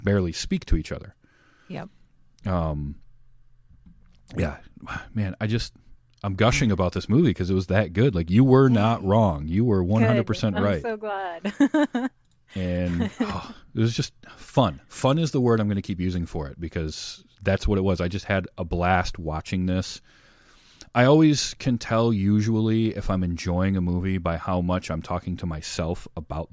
barely speak to each other. Yep. Um, yeah, man, I just I'm gushing about this movie because it was that good. Like you were not wrong. You were 100 percent right. I'm so glad. and oh, it was just fun. Fun is the word I'm going to keep using for it because that's what it was. I just had a blast watching this. I always can tell usually if I'm enjoying a movie by how much I'm talking to myself about